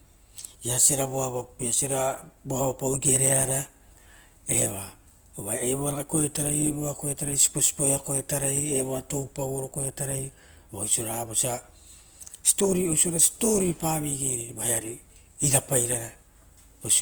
viapa siora vo avapau gereara eva toupaovo koetana, koetara osora siposipopaive igei pa irapairara oiso